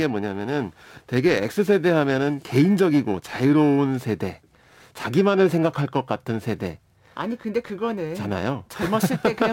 게 뭐냐면은 되게 X세대 하면은 개인적이고 자유로운 세대, 자기만을 생각할 것 같은 세대 아니 근데 그거는 잖아요. 젊었을 때 그런